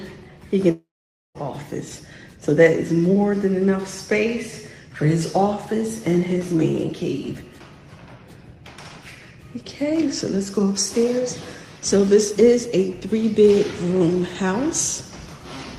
he can office. So that is more than enough space for his office and his man cave. Okay, so let's go upstairs. So this is a three bedroom house.